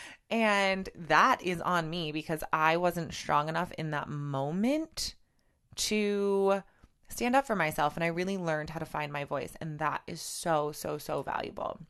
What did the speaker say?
And that is on me because I wasn't strong enough in that moment to stand up for myself and I really learned how to find my voice. And that is so, so, so valuable.